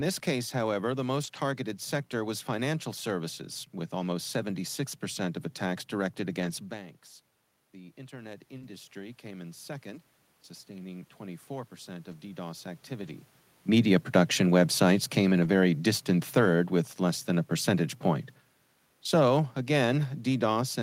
this case, however, the most targeted sector was financial services, with almost 76% of attacks directed against banks. The internet industry came in second, sustaining 24% of DDoS activity. Media production websites came in a very distant third with less than a percentage point. So, again, DDoS